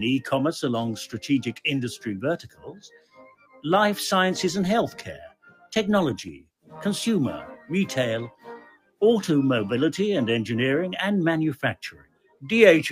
e-commerce along strategic industry verticals, life sciences and healthcare, technology, consumer, retail, automobility and engineering, and manufacturing. DHL